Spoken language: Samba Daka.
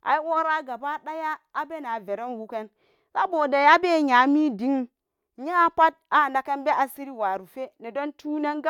aiwora gaba daga abena veran wugen saboda abe nyamidin yapat anakenbe asiriwo arufe, nedon tunengamwo